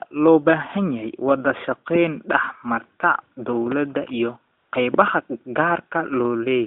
loo baahan yahay wada shaqayn dhex marta dawladda iyo qaybaha gaarka loo